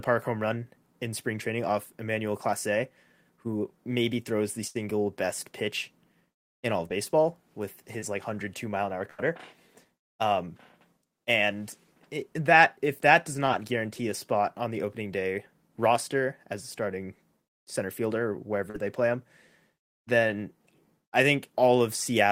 park home run in spring training off Emmanuel Clase, who maybe throws the single best pitch in all of baseball with his like 102 mile an hour cutter. Um, and it, that if that does not guarantee a spot on the opening day roster as a starting center fielder wherever they play him, then I think all of Seattle